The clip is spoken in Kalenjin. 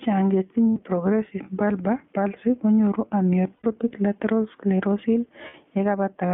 chechang' chetinye progressive bulbar palsy konyoru amyotrophic lateral sclerosis yekebata